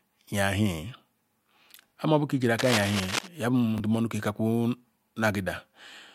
nye ahi amobu nhe ijirika nhe awui oweh ndumodu keh kah kwe agidah